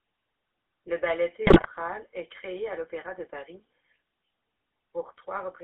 Le ballet théâtral est créé à l'Opéra de Paris le pour trois